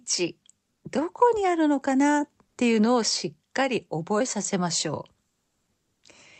置、どこにあるのかなっていうのをしっかり覚えさせましょう。